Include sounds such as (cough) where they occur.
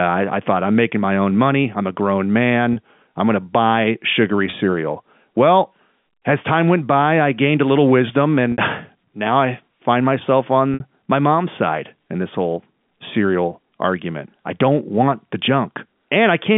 I, I thought, I'm making my own money. I'm a grown man. I'm going to buy sugary cereal. Well, as time went by, I gained a little wisdom, and (laughs) now I find myself on my mom's side in this whole cereal argument. I don't want the junk, and I can't